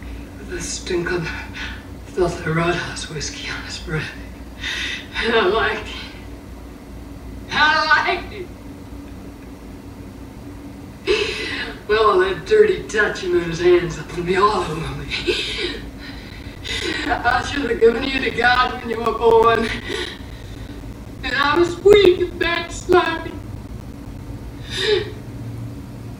Felt filthy roadhouse whiskey on his breath. And I liked it. I liked it. Well, that dirty touch in those hands put me all over me. I should have given you to God when you were born. And I was weak and backsliding.